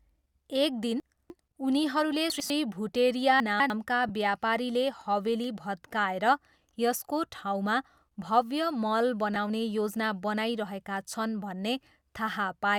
एक दिन, उनीहरूले श्री भुटेरिया नामका व्यापारीले हवेली भत्काएर यसको ठाउँमा भव्य मल बनाउने योजना बनाइरहेका छन् भन्ने थाहा पाए।